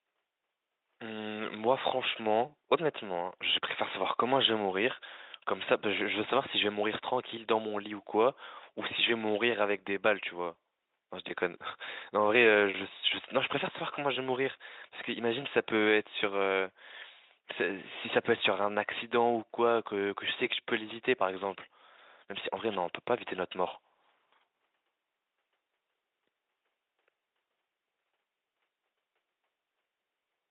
Hum, moi, franchement, honnêtement, hein, je préfère savoir comment je vais mourir. Comme ça, bah, je, je veux savoir si je vais mourir tranquille dans mon lit ou quoi, ou si je vais mourir avec des balles, tu vois. Non, je déconne. Non, en vrai, euh, je, je- non, je préfère savoir comment je vais mourir. Parce que imagine, ça peut être sur, euh, ça- si ça peut être sur un accident ou quoi, que, que je sais que je peux l'éviter, par exemple. Même si, en vrai, non, on peut pas éviter notre mort.